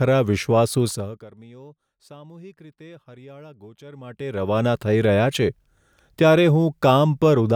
ખરાં વિશ્વાસુ સહકર્મીઓ સામૂહિક રીતે હરિયાળા ગોચર માટે રવાના થઈ રહ્યા છે, ત્યારે હું કામ પર